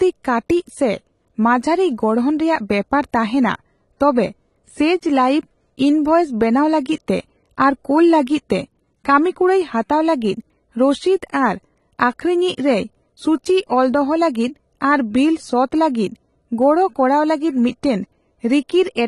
ᱠᱟᱹᱴᱤᱡ ᱥᱮ ᱢᱟᱡᱷᱟᱹᱨᱤ ᱜᱚᱲᱦᱚᱱ ᱨᱮᱭᱟᱜ ᱵᱮᱯᱟᱨ ᱛᱟᱦᱮᱸᱱᱟ, ᱛᱚᱵᱮ 'ᱥᱮᱡ ᱞᱟᱭᱤᱵ' ᱤᱱᱵᱷᱚᱭᱮᱱᱥ ᱵᱮᱱᱟᱣ ᱞᱟᱹᱜᱤᱫᱛᱮ ᱟᱨ ᱠᱳᱞ ᱞᱟᱹᱜᱤᱫᱛᱮ, ᱠᱟᱹᱢᱤᱠᱩᱲᱟᱹᱭ ᱦᱟᱛᱟᱣ ᱞᱟᱹᱜᱤᱫ, ᱨᱚᱥᱤᱫ ᱟᱨ ᱟᱠᱷᱨᱟᱹᱤᱧ ᱨᱮᱭ ᱥᱩᱪᱤ ᱚᱞ ᱫᱚᱦᱚ ᱞᱟᱹᱜᱤᱫ, ᱟᱨ ᱵᱤᱞ ᱥᱚᱛ ᱞᱟᱹᱜᱤᱫ ᱜᱚᱲᱚ ᱠᱚᱨᱟᱣ ᱞᱟᱹᱜᱤᱫ ᱢᱤᱫᱴᱮᱱ ᱨᱤᱠᱤᱲ